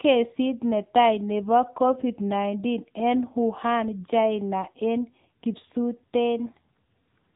gesiit netai nepo Covid-19 en Wuhan, Chaina en kipsuunteen